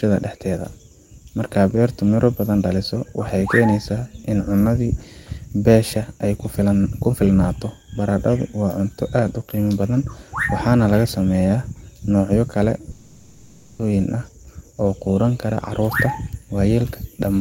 dhexdeeda ah. Marka beertu miro badan dhaliso, waxay keenaysaa in cunnadii beesha ay ku filnaato. Baradhadu waa cunto aad u qiimo badan, waxaana laga sameeyaa noocyo kala cuntooyin ah oo quudin kara caruurta, waayeelka iyo dhammaan